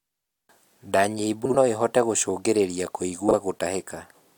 Ndaa nyimbu noĩhote gũcũngĩrĩrĩa kũigua gũtahika